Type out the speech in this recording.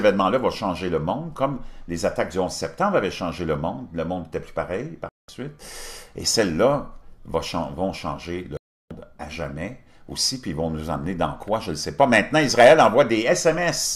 événements-là vont changer le monde, comme les attaques du 11 septembre avaient changé le monde. Le monde n'était plus pareil par suite. Et celles-là vont changer le monde à jamais aussi, puis vont nous emmener dans quoi, je ne sais pas. Maintenant, Israël envoie des SMS